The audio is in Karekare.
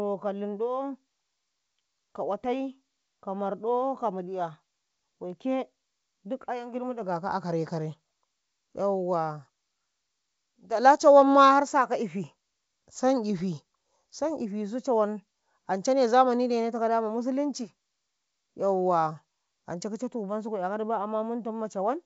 ka linɗo ka ƙwatai ka marɗo ka miɗiya waike giɗ mu dagakau karai-karai, yauwa ndala cawanma saka ifi sanifi san ifisu cawan ancane zamanisu ndene takau ma musulinci yauwa anca kicai tub ansuku 'yakadi bai amma muntumu ma cawan,